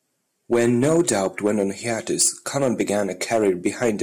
When No Doubt went on hiatus, Kanal began a career behind the